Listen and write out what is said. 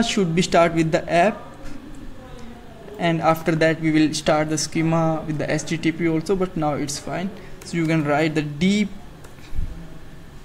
should be start with the app and after that we will start the schema with the http also but now it's fine so you can write the deep